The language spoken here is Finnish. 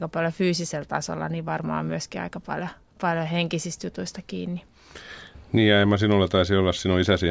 paljon fyysisellä tasolla, niin varmaan myöskin aika paljon, paljon henkisistä jutuista kiinni. Niin ja Emma, sinulla taisi olla, sinun isäsi